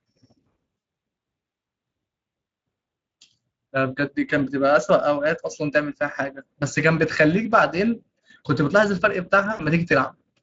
آه، بجد كان بتبقى أسوأ أوقات أصلا تعمل فيها حاجة بس كان بتخليك بعدين كنت بتلاحظ الفرق بتاعها لما تيجي تلعب